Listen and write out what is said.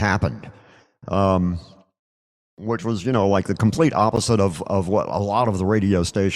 happened. Um, which was you know like the complete opposite of of what a lot of the radio stations